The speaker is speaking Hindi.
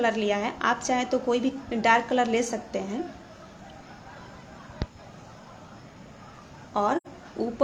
कलर लिया है आप चाहें तो कोई भी डार्क कलर ले सकते हैं और ऊपर